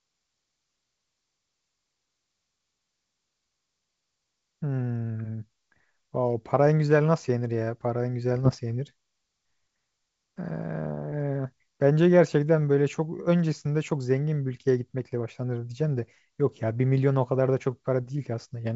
Hmm. O para en güzel nasıl yenir ya? Para en güzel nasıl yenir? Ee, bence gerçekten böyle çok öncesinde çok zengin bir ülkeye gitmekle başlanır diyeceğim de yok ya bir milyon o kadar da çok para değil ki aslında. Yani